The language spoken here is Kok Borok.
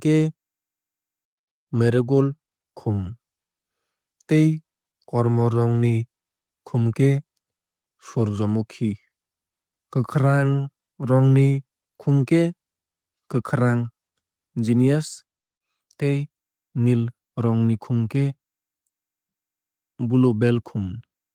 khe marigold khum tei kormo rong ni khum khe surjomukhi. Kwkhrang rong ni khum khe kwkhrang zinnias tei neel rong ni khum khe blubell khum.